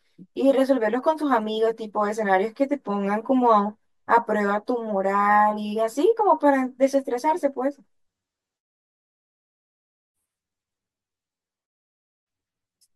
y resolverlos con tus amigos, tipo escenarios que te pongan como a prueba tu moral y así como para desestresarse, pues.